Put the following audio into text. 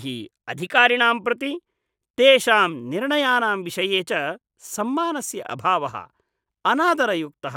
अधिकारिणां प्रति, तेषां निर्णयानां विषये च सम्मानस्य अभावः अनादरयुक्तः